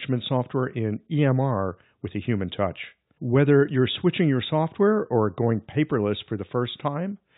software in EMR with a human touch. Whether you're switching your software or going paperless for the first time,